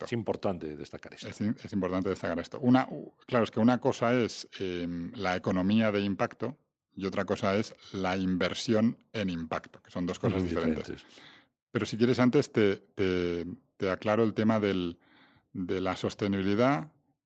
Es importante destacar esto. Es, importante destacar esto. Una, claro, es que una cosa es em, la economía de impacto y otra cosa es la inversión en impacto, que son dos cosas diferentes. diferentes. Pero si quieres, antes te, aclaro el tema de la sostenibilidad,